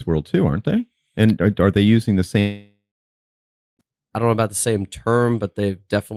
world too, aren't they? And are, are they using the same I don't know about the same term, but they've definitely